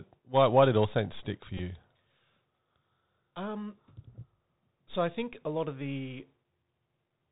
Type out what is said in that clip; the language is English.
why why did All Saints stick for you? Um, so I think a lot of the